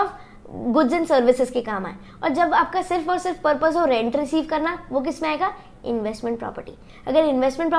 of goods and services के काम आए और जब आपका सिर्फ और सिर्फ पर्पज हो रेंट रिसीव करना वो किस में आएगा इन्वेस्टमेंट प्रॉपर्टी अगर इन्वेस्टमेंट